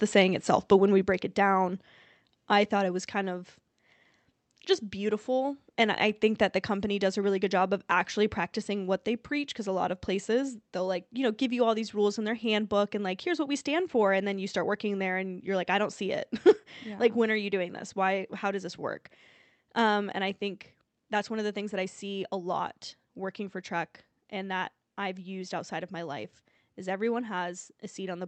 the saying itself. But when we break it down, I thought it was kind of just beautiful. And I think that the company does a really good job of actually practicing what they preach because a lot of places they'll like, you know, give you all these rules in their handbook and like, here's what we stand for. And then you start working there and you're like, I don't see it. yeah. Like, when are you doing this? Why, how does this work? Um, and I think that's one of the things that I see a lot working for Trek and that I've used outside of my life is everyone has a seat on the